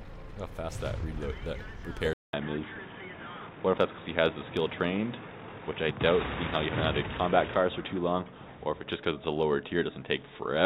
Look how fast that reload, that repair time is. What if that's because he has the skill trained, which I doubt, seeing how you haven't had combat cars for too long, or if it's just because it's a lower tier, it doesn't take forever